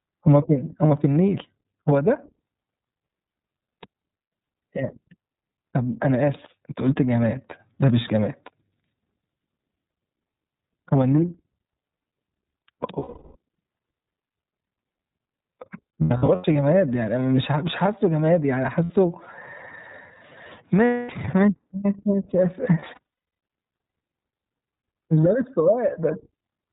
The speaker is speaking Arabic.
هما فين هما في النيل هو ده يعني. طب أنا آسف أنت قلت جماد ده مش جماد هو النيل ما يعتبرش جماد يعني أنا مش ح- مش حاسه جماد يعني حاسه ماشي ماشي ماشي ماشي ماشي ماشي. مش ده السؤال ده